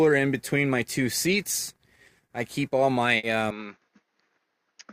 in between my two seats. I keep all my um,